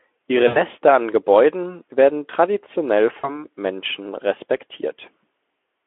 Ihre Nester an Gebäuden werden traditionell vom Menschen respektiert.